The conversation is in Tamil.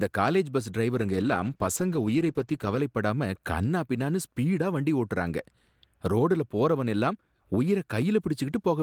காலேஜ் பஸ் டிரைவருங்க எல்லாம் பசங்க உயிரை பத்தி கவலைப் படாம கன்னா பின்னானு ஸ்பீடா வண்டி ஓட்டுறாங்க. ரோடுல போறவன் எல்லாம் உயிர கையில பிடிச்சுக்கிட்டு போக